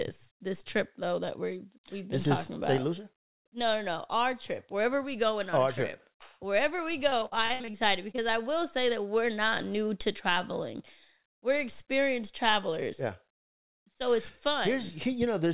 this this trip though that we we've been this talking about. St. Lucia. No, no, no. Our trip, wherever we go in oh, our, our trip, trip, wherever we go, I am excited because I will say that we're not new to traveling. We're experienced travelers. Yeah. So it's fun. Here's you know, there's